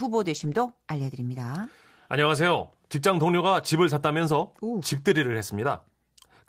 후보 되심도 알려드립니다. 안녕하세요. 직장 동료가 집을 샀다면서 오. 집들이를 했습니다.